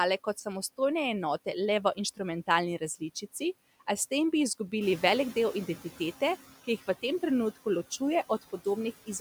kot samostojne enote le v inštrumentalni različici, a s tem bi zgubili velik del identitete, ki jih v tem trenutku ločuje od podobnih